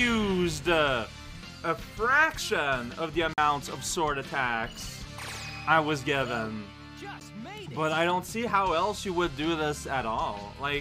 used uh, a fraction of the amount of sword attacks I was given. But I don't see how else you would do this at all. Like,